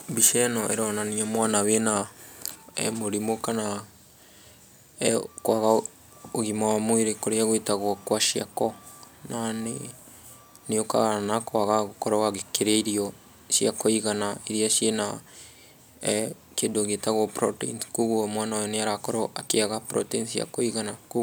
Mbica ĩno ĩronania mwana wĩna mũrimũ kana kwaga ũgima wa mwĩrĩ kũrĩa gwĩtagwo kwashiorkor na nĩ ũkaga na kwaga gũkorwo agĩkĩrĩa irio cia kũigana iria cirĩ na eh kĩndũ gĩtagwo proteins .Koguo mwana ũyũ nĩarakorwo akĩaga proteins cia kũigana